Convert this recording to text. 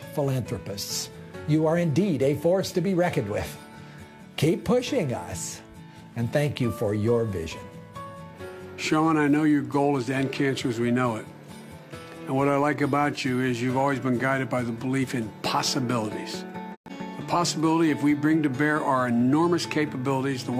philanthropists. You are indeed a force to be reckoned with. Keep pushing us, and thank you for your vision. Sean, I know your goal is to end cancer as we know it. And what I like about you is you've always been guided by the belief in possibilities. The possibility, if we bring to bear our enormous capabilities, the